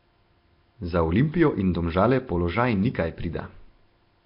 Za Olimpijo in Domžale položaj ni kaj prida.